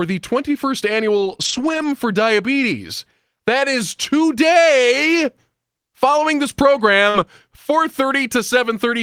the 21st annual Swim for Diabetes. That is today. Following this program, 4:30 to 7:30